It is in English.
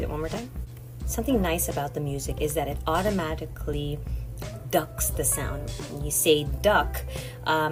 it one more time. Something nice about the music is that it automatically ducks the sound. When you say duck, um,